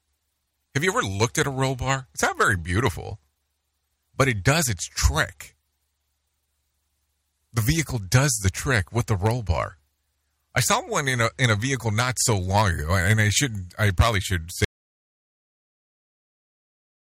Have you ever looked at a roll bar? It's not very beautiful, but it does its trick. The vehicle does the trick with the roll bar. I saw one in a in a vehicle not so long ago, and I shouldn't. I probably should say